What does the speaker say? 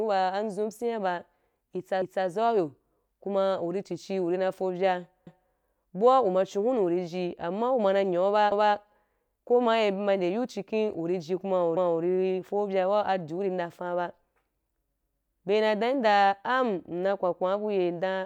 ba anzun, apyi ba, itsa zau ya, kuma uri tuci, urina fovya, baa uma chon hunu uriji, amma uma na nya’u ba, ko ma aye be ma nde yu, ciken uriji i kuma uri fovya ba, adiu ri ndafan’a ba. B na dan yim dan am na kwankwan abu ye? Idan